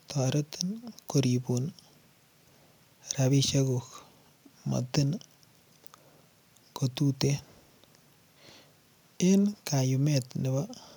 toretin koribun rabisiekuk motin ko tuten en kayumet nebo